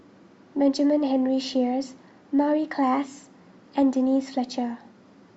Benjamin Henry Sheares Mary Klass and Denise Fletcher